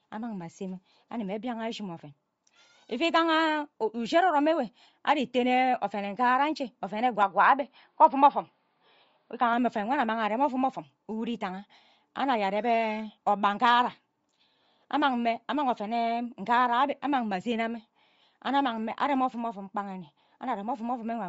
among anime mbian ayo oshie mohe oven igaha ushie ererem ajoe ari iteme oven ngara nje oven ekure kwe nje ke ovum ovum igaha mme oven amang arem ovu ovun irudenha anno amang mme oven nne ngara awe annang mme asene mma annun amang oven ovum ovum enwe